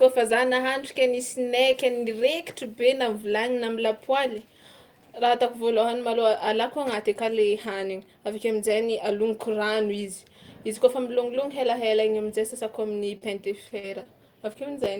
kaofa za nahandro ke nisy nay ke niraikitry be na vilany na am'lapoaly, raha ataoko voalohany malôha alako agnaty aka le hanigny avy ake amin-jainy alonoko rano izy, izy kaofa milonolono helahela igny amin-jay sasako amin'ny paille de fer avy akeo amin-jainy